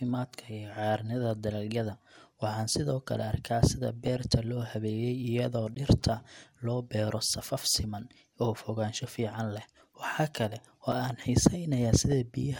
caafimaadka iyo cagaaranida dalagyada. Waxaan sidoo kale arkaa sida beerta loo habeeyay, iyadoo dhirta loo beero safaf siman oo fogaansho fiican leh. Waxa kale oo aan xiiseynayaa sida biyaha